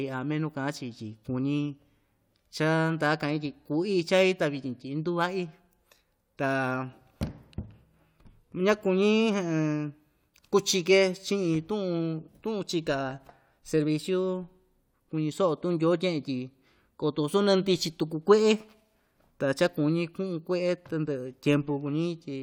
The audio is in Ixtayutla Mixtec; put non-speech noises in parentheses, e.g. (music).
ame nuu kaꞌan‑chi tyi kuñi cha ndaa kaꞌin tyi kuꞌi ichai ta vichin induvaꞌi ta (noise) ñakuñi (hesitation) kuchi‑ke chiꞌin tuꞌun tuꞌun chika serviciu kuñi soꞌo tuꞌun ndyoo tyeꞌen tyi koto suu nandichi tuku kueꞌe ta cha kuñi kuꞌun kueꞌe tɨndɨꞌɨ tyempu kuñi tyi